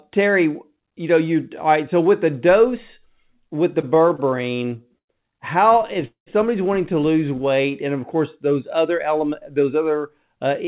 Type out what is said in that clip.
Terry, you know, you all right. So with the dose with the berberine, how if somebody's wanting to lose weight, and of course those other element, those other uh,